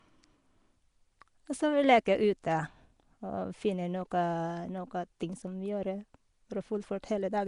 Og så vi leker ute og finner nokka nokka ting som vi gjøre for å fullført hele dagen.